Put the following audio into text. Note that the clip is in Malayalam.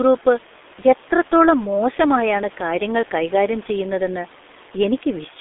ഗ്രൂപ്പ് എത്രത്തോളം മോശമായാണ് കാര്യങ്ങൾ കൈകാര്യം ചെയ്യുന്നതെന്ന് എനിക്ക്